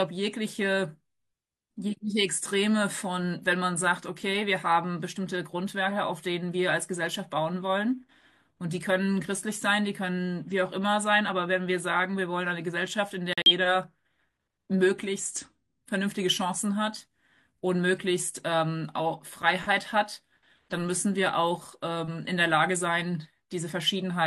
glaube, jegliche, jegliche Extreme von, wenn man sagt, okay, wir haben bestimmte Grundwerte, auf denen wir als Gesellschaft bauen wollen. Und die können christlich sein, die können wie auch immer sein, aber wenn wir sagen, wir wollen eine Gesellschaft, in der jeder möglichst vernünftige Chancen hat und möglichst ähm, auch Freiheit hat, dann müssen wir auch ähm, in der Lage sein, diese Verschiedenheit